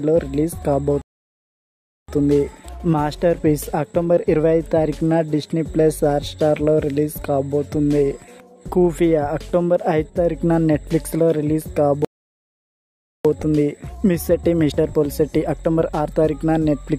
release కాబోతుంది masterpiece October ఇరవై ఐదు తారీఖున డిస్నీ ప్లస్ హాట్ స్టార్లో రిలీజ్ కాబోతుంది కూఫియా అక్టోబర్ ఐదు తారీఖున నెట్ఫ్లిక్స్లో రిలీజ్ కాబోతుంది miss Shetty mister Polishetty October ఆరు తారీఖున నెట్ఫ్లిక్స్లో